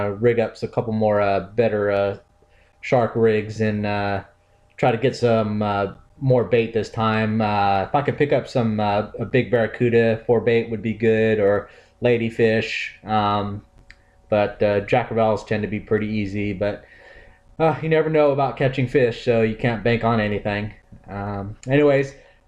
rig up a couple more better shark rigs, and try to get some more bait this time. Uh, if I could pick up some uh, a big barracuda for bait would be good, or ladyfish. Um, but uh, tend to be pretty easy. But uh, you never know about catching fish, so you can't bank on anything. Um, anyways,